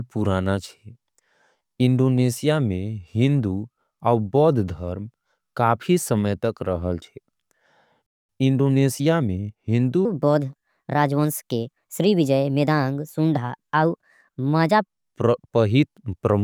पुराना छे इंडोनेशिया। में काफी समय तक हिंदू और बौद्ध धर्म रहल छे इंडोनेशिया। में हिंदू और बौद्ध राजवंश के राज रहल छे जैसे किर्तानेगारा। और त्रिभुवना जैसे राजा यहाँ सदियों तक